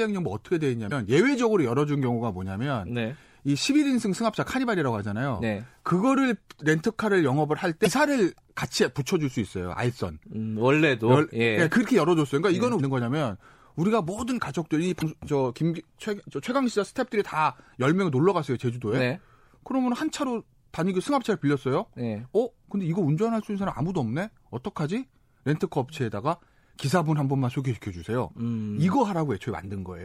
시행령 뭐 어떻게 되어 있냐면 예외적으로 열어준 경우가 뭐냐면 네. 이 11인승 승합차 카니발이라고 하잖아요. 네. 그거를 렌트카를 영업을 할 기사를 같이 붙여줄 수 있어요. 알선. 음, 원래도 열, 예. 네, 그렇게 열어줬어요. 그러니까 네. 이거는 만든 거냐면 우리가 모든 가족들이 방 저 김최 최강 시사 스탭들이 다 10명 놀러 갔어요, 제주도에. 네. 그러면 한 차로 다니기 승합차를 빌렸어요. 네. 어? 근데 이거 운전할 수 있는 사람 아무도 없네. 어떡하지? 렌트카 업체에다가 기사분 한 번만 소개시켜 주세요. 음. 이거 하라고 애초에 만든 거예요.